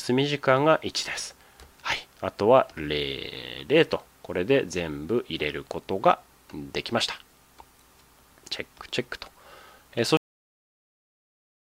み時間が1ですはいあとは00とこれで全部入れることができましたチェックチェックとえそ